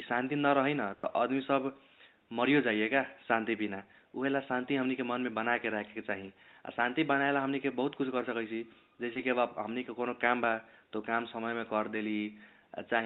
शांति नरहि न त आदमी सब मरिओ जाइये का, शांति बिना। उहेला शांति हमनिके मनमे बनाके राखेके चाही। आ शांति बनाएला हमनिके बहुत कुछ कर सकैसी जैसिकी आब हमनिके कौनो काम बा त ऊ काम समयमे करदेलि ,चाही